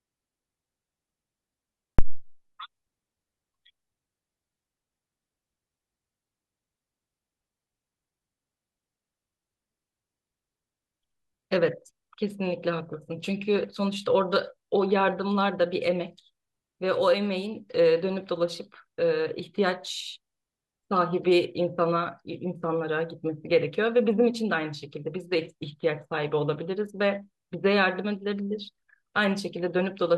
Evet, kesinlikle haklısın. Çünkü sonuçta orada o yardımlar da bir emek ve o emeğin e, dönüp dolaşıp e, ihtiyaç sahibi insana insanlara gitmesi gerekiyor ve bizim için de aynı şekilde biz de ihtiyaç sahibi olabiliriz ve bize yardım edilebilir. Aynı şekilde dönüp dolaşıp